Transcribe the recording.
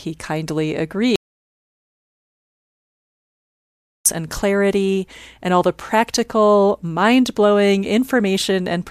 he kindly agreed. and clarity and all the practical, mind blowing information and